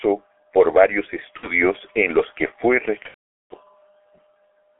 pasó por varios estudios en los que fue rechazado.